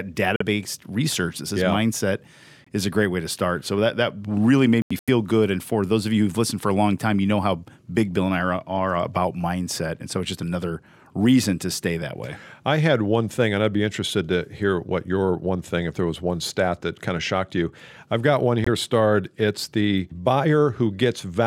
database research that says yeah. mindset is a great way to start. So that that really made me feel good. And for those of you who've listened for a long time, you know how big Bill and I are, are about mindset. And so it's just another reason to stay that way. I had one thing, and I'd be interested to hear what your one thing, if there was one stat that kind of shocked you. I've got one here starred. It's the buyer who gets